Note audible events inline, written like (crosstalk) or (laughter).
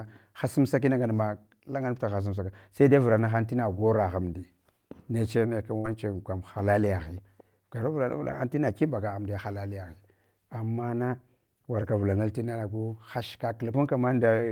hashamsaka ina ngana ma, langta (unintelligible) nabla hashamsaka sai dai vulana hen ma goragh amdiy neche ka wanchan kam halah yaghi, ngu vav lalang tina kimbakagh amdiya halaliyaghi. Ama na warka vulanal tina na nagu hash kak (hesitation)